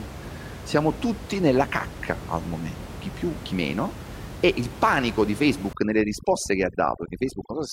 Siamo tutti nella cacca al momento, chi più, chi meno, e il panico di Facebook nelle risposte che ha dato, che Facebook, non so se